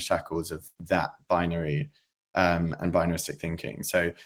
shackles of that binary um, and binaristic thinking. So